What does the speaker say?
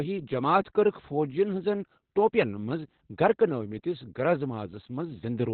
جماتھ كرٕكھ فوجیین ہنزن ٹوپین منز گركہٕ نٲوِِمتِس گرِ مازس پیٹھ زِندٕ